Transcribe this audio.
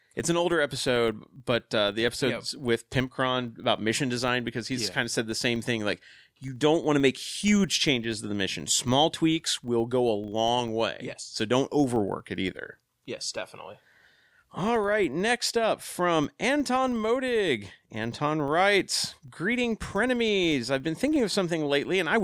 It's an older episode, but uh, the episodes yep. with Pimpcron about mission design because he's yeah. kind of said the same thing. Like you don't want to make huge changes to the mission. Small tweaks will go a long way. Yes. So don't overwork it either. Yes, definitely. All right, next up from Anton Modig. Anton writes, Greeting Prenemies. I've been thinking of something lately and I